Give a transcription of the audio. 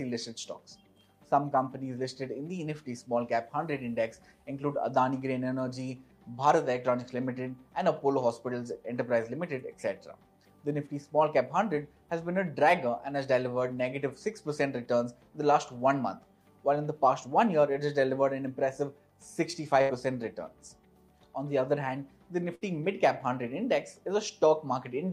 listed stocks. Some companies listed in the Nifty Small Cap 100 Index include Adani Green Energy, Bharat Electronics Limited, and Apollo Hospitals Enterprise Limited, etc the Nifty Small Cap 100 has been a dragger and has delivered negative 6% returns in the last one month, while in the past one year it has delivered an impressive 65% returns. On the other hand, the Nifty Mid Cap 100 Index is a stock market